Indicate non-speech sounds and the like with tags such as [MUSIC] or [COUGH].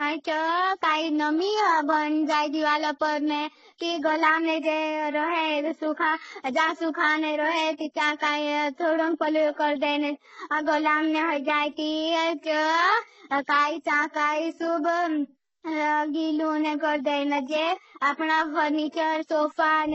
चो काई नमी बन जाई दिवालपर ने ती गोलांम ने जे रहे सुखा, [HESITATION] जा़ सुखाने रहे। ती चाखाई थूड़ं पलू कर देनेश गोलांम ने होजाई। ती चो काई चाखाई सुब गीलुने कर देनेश अपना फर्नीचर सोफा ने